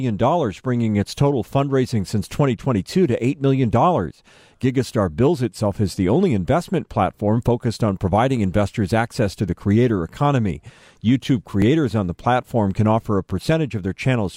bringing its total fundraising since 2022 to $8 million. Gigastar bills itself as the only investment platform focused on providing investors access to the creator economy. YouTube creators on the platform can offer a percentage of their channel's